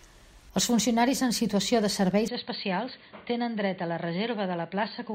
Els funcionaris en situació de serveis especials tenen dret a la reserva de la plaça que